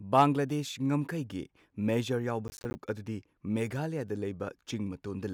ꯕꯪꯒ꯭ꯂꯥꯗꯦꯁ ꯉꯝꯈꯩꯒꯤ ꯃꯦꯖꯥꯔ ꯌꯥꯎꯕ ꯁꯔꯨꯛ ꯑꯗꯨꯗꯤ ꯃꯦꯘꯥꯂꯌꯥꯗ ꯂꯩꯕ ꯆꯤꯡ ꯃꯇꯣꯟꯗ